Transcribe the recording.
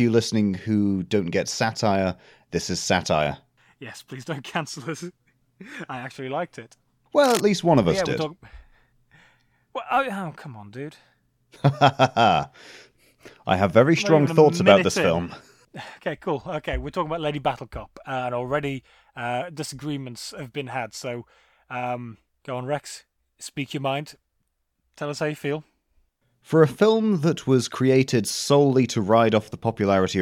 you listening who don't get satire, this is satire. Yes, please don't cancel us. I actually liked it. Well, at least one of us yeah, did. Talk... Well, oh, oh, come on, dude. I have very strong thoughts about this in. film. Okay, cool. Okay, we're talking about Lady Battle Cop, and already uh, disagreements have been had. So um, go on, Rex, speak your mind. Tell us how you feel. For a film that was created solely to ride off the popularity